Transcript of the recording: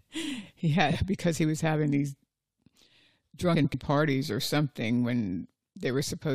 he had because he was having these drunken parties or something when they were supposed